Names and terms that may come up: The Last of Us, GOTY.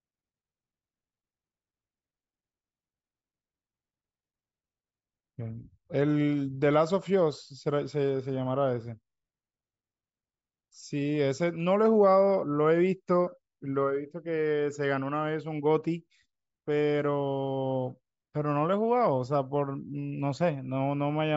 Bien. El The Last of Us será- se, se llamará ese. Sí, ese no lo he jugado, lo he visto, lo he visto que se ganó una vez un GOTY, pero, pero no lo he jugado, o sea, por, no sé, no, no me ha